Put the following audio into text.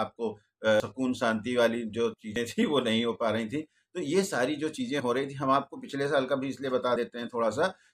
आपको सुकून शांति वाली जो चीज़ें थी वो नहीं हो पा रही थी तो ये सारी जो चीज़ें हो रही थी हम आपको पिछले साल का भी इसलिए बता देते हैं थोड़ा सा